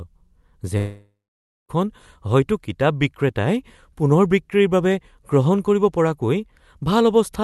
যে কিতাপখন হয়তো কিতাপ বিক্ৰেতাই পুনৰ বিক্ৰীৰ বাবে গ্ৰহণ কৰিব পৰাকৈ ভাল অৱস্থাত